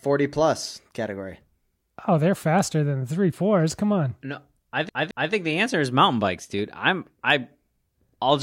40 plus category. Oh, they're faster than the three fours. Come on. No, I think the answer is mountain bikes, dude. I'm, I, all